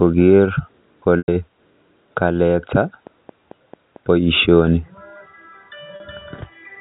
koker kole kaleta boisioni.